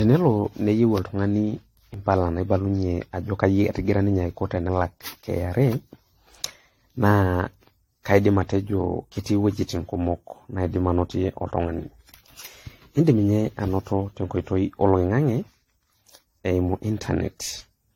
Tenelo neyou oltung'ani Impala naibalunye ajo ketigire ninye aiko tenelak KRA naa kaidim atejo ketii inwuetin kumok naidim ainotie oltung'ani. Indim ninye ainoto tenkoitoi oloing'ang'e, eimu internet